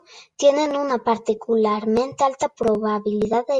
tienen una particularmente alta probabilidad de